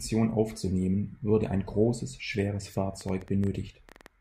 Munition aufzunehmen, wurde ein großes, schweres Fahrzeug benötigt.